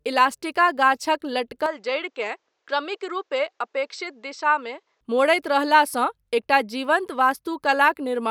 elastica गाछक लटकल जड़िकेँ क्रमिक रुपे अपेक्षित दिशामे मोड़ैत रहलासँ एकटा जीवन्त वास्तुकलाक निर्माण